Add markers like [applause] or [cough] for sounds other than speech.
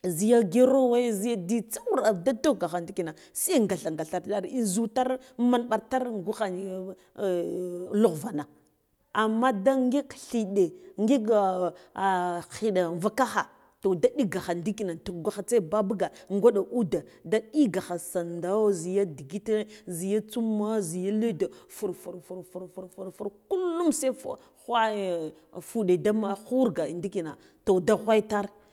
Ziya gerowe ziya jzitsi wura da tugh gakha ndikina se gatha gathene in zutar man ɓar tar in gugha [hesitation] ingvana amma da ngik thiɗe ngik [hesitation] khiɗe vuka kha toda ɗigakha ndikina tughwakha se babuga gwaɗa ude da ɗigakha sando jiya digite ziya tsummo ziya leda fur fur fur fur fur fur kullum se fu kwaya fuɗe da [hesitation] khurga in ndikina toh da gwiyatar